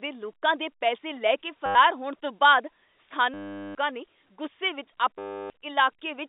ਦੇ ਲੋਕਾਂ ਦੇ ਪੈਸੇ ਲੈ ਕੇ ਫਰਾਰ ਹੋਣ ਤੋਂ ਬਾਅਦ ਸਥਾਨਕ ਲੋਕਾਂ ਨੇ ਗੁੱਸੇ ਵਿਚ ਆਪਣੇ ਇਲਾਕੇ ਵਿੱਚ